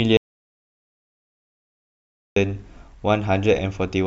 million thousand one hundred and forty